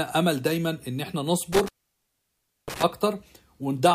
امل دايما ان احنا نصبر اكتر وندعم